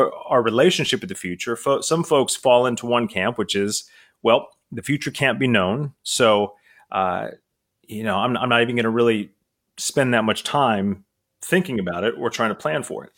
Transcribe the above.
our relationship with the future, fo- some folks fall into one camp, which is well, the future can't be known, so uh, you know, I'm I'm not even going to really spend that much time thinking about it or trying to plan for it.